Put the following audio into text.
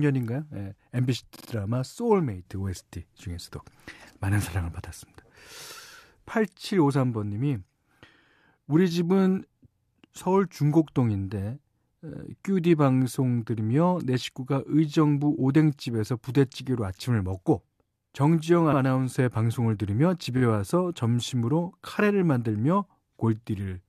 예, MBC 드라마 소울메이트 OST 중에서도 많은 사랑을 받았습니다. 8753번님이 우리 집은 서울 중곡동인데 큐디 어, 방송 들으며 내 식구가 의정부 오뎅집에서 부대찌개로 아침을 먹고 정지영 아나운서의 방송을 들으며 집에 와서 점심으로 카레를 만들며 골디를